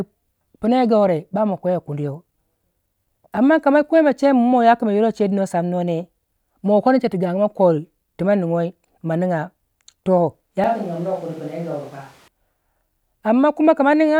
pina yi gaure ba ma kwei kudiyau amma kama kwei mahe wei min mo ya ku ma yiru wei chedu no samnuwei ne mo kanacha tu gagumo koi tima nuguwai ma nigya toh ya ku niga minuwai teng pina yi gaure pa amma kuma kama nig